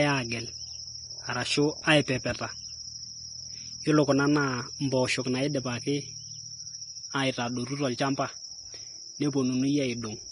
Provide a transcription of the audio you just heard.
aagel ashu aipepeta. iyiolo kuna naa impoosho naidipaki atadotu tolchampa pee nepuonunui aidong'